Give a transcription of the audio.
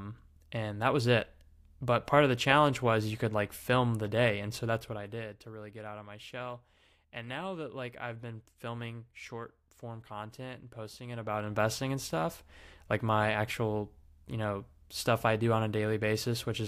and that was it. But part of the challenge was you could like film the day, and so that's what I did to really get out of my shell. And now that like I've been filming short form content and posting it about investing and stuff, like my actual, you know, stuff I do on a daily basis, which is